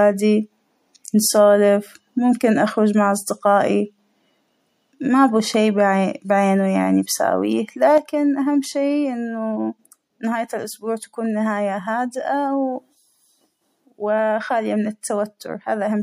أولادى نسولف ، ممكن أخرج مع أصدقائى ، مأبى شى بعينه يعنى بساويه لكن أهم شى إنه نهاية الإسبوع تكون نهاية هادئة واا- وخالية من التوتر هذا أهم